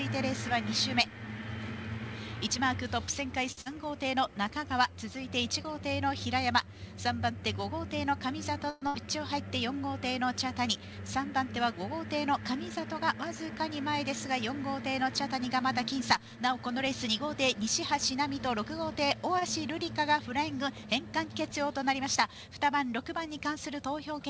いてレースは2周目1マークトップ旋回3号艇の中川続いて1号艇の平山3番手5号艇の上里内を入って4号艇の茶谷3番手は5号艇の上里がわずかに前ですが4号艇の茶谷がまだ僅差なおこのレース2号艇西橋奈美と6号艇大橋瑠璃香がフライング返還決勝となりました2番6番に関する投票権